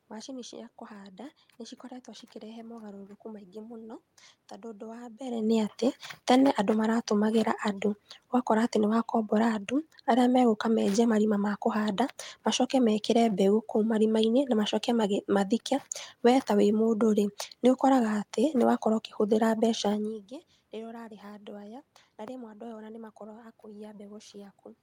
Macini cia kũhanda nĩcikoretwo ikĩreta mogarũrũku maingĩ mũno tondũ ũndũ wa mbere nĩa atĩ, tene andũ maratũmagĩra andũ, ũgakora atĩ nĩmakombora andũ arĩa megũka menje marima ma kũhanda macoke mekĩre mbeũ kũu marimaĩnĩ na macoke mathike, wee ta wĩ mũndũ rĩ nĩũkoraga atĩ nĩũrakora ũkĩhũthĩra mbeca nyingĩ rĩrĩa ũrarĩha andũ aya, na rĩmwe andũ aya nĩũkoraga nĩmarakũiya mbeũ ciak.